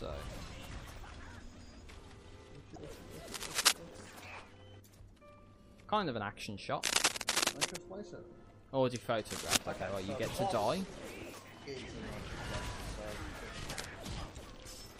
So. Kind of an action shot. I trust myself. Oh, Already photographed. Okay, well, you get to die.